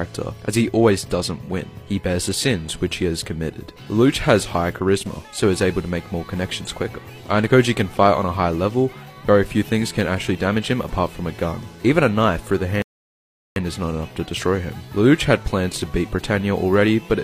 character, as he always doesn't win. He bears the sins which he has committed. Lelouch has higher charisma, so is able to make more connections quicker. Ayanokoji can fight on a high level very few things can actually damage him apart from a gun. Even a knife through the hand is not enough to destroy him. Lelouch had plans to beat Britannia already, but